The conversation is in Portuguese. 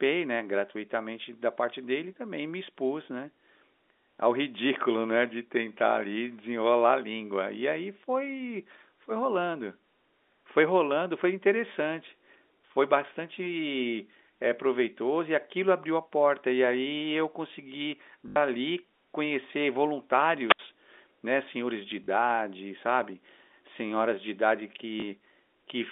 né, gratuitamente da parte dele e também me expus, né, ao ridículo, né, de tentar ali desenrolar a língua. E aí foi foi rolando foi rolando, foi interessante, foi bastante eh, proveitoso e aquilo abriu a porta. E aí eu consegui dali conhecer voluntários, né, senhores de idade, sabe, senhoras de idade que que